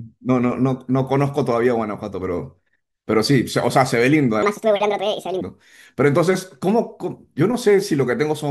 No, no, no, no conozco todavía Guanajuato, pero, pero sí, se- o sea, se ve lindo. Además, estuve googleando el otro día y se ve lindo. Pero entonces, ¿cómo, cómo- Yo no sé si lo que tengo son